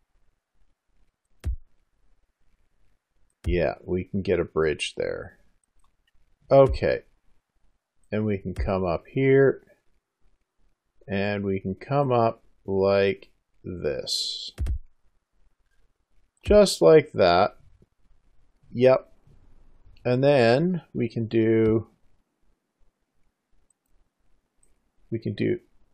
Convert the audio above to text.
Yeah, we can get a bridge there. Okay and we can come up here and we can come up like this just like that yep and then we can do we can do